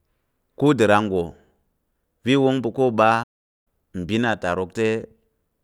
kuda ranggo va̱ wong pa̱ ka̱ ô ɓa mbin atarok te,